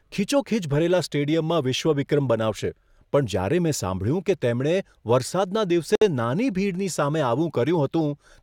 ખીચોખીચ ભરેલા સ્ટેડિયમમાં વિશ્વ વિક્રમ બનાવશે, પણ જ્યારે મેં સાંભળ્યું કે તેમણે વરસાદના દિવસે નાની ભીડની સામે આવું કર્યું હતું